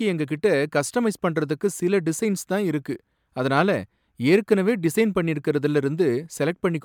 எங்ககிட்ட கஸ்டமைஸ் பண்றதுக்கு சில டிசைன்ஸ் தான் இருக்கு. அதனால ஏற்கனவே டிசைன் பண்ணியிருக்குறதுல இருந்து செலக்ட் பண்ணிக்கோங்க.